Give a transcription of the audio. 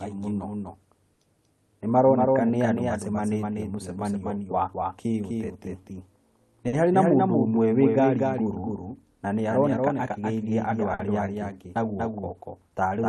aingĩ mũno. Nĩmaroneka macemanĩtie mũcemanio wa kĩũteti. Nĩ hari na mũndũ ũmwe wĩ ngari igũrũ, na nĩaroneka akĩgeithia andũ arĩa angi na guoko tarĩwe